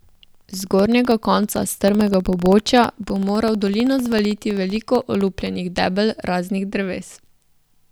Z zgornjega konca strmega pobočja bo moral v dolino zvaliti veliko olupljenih debel raznih dreves.